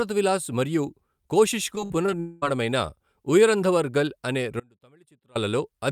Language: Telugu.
విలాస్ మరియు కోషిష్కు పునర్నిర్మాణమైన ఉయర్ంధవర్గల్ అనే చిత్రాలలో